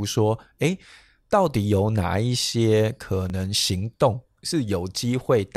说，哎，到底有哪一些可能行动。是有机会